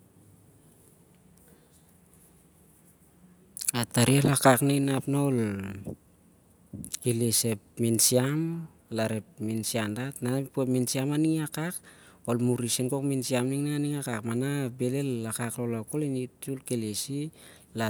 Ati- tari iwakak nah ol keles ep mimsiam, nah ep minsiam aning iwakak mah nah bhel iwakak laulau khol, ol kelesi.